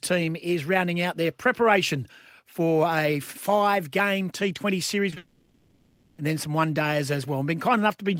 team is rounding out their preparation for a five game T20 series with and then some one days as well. And been kind enough to be